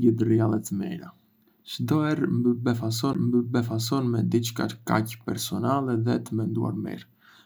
zgjedh rrjalle më të mira... çdo herë më befason me diçka kaq personale dhe të menduar mirë.